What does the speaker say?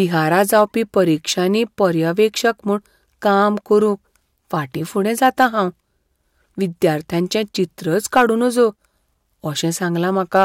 बिहारा जावपी परिक्षांनी पर्यवेक्षक म्हूण काम करूंक फाटींफुडें जातां हांव. विद्यार्थ्यांचें चित्रच काडूं नजो अशें सांगलां म्हाका.